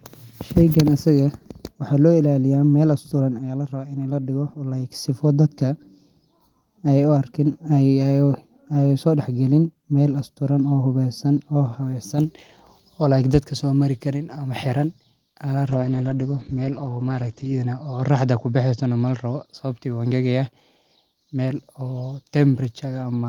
Sheygan isaga eh maxaa lo ilaliya meel asturan aya larawa in ladigo sifa dadka ee uso dax galin meel qoraxda kubaxesana lama